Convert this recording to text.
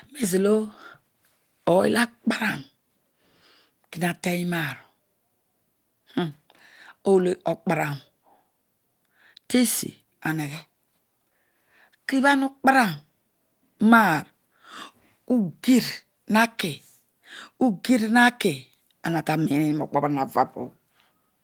Mezolo ooy olo akparan kedio ateny roar, olo okparan tesi omaghe kibha awa ukparan roaar ugir inaki ugir naki ana taromini nokpobho ana hava bobho